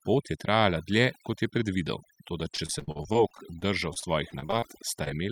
Pot je trajala dlje, kot je predvidel, toda če se bo Volk držal svojih navad, sta imela